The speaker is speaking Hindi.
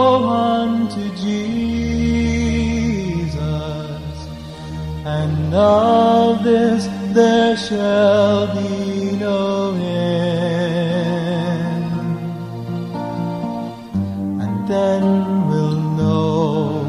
of this there shall be no end. And then we'll know